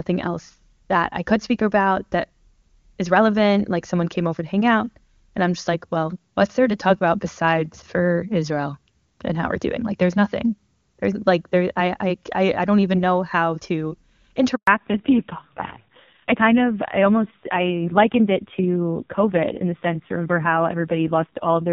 nothing else that I could speak about that is relevant. Like someone came over to hang out. And I'm just like, well, what's there to talk about besides for Israel and how we're doing? Like there's nothing. There's like there I I I, I don't even know how to interact with people. I kind of, I almost, I likened it to COVID in the sense, remember how everybody lost all of their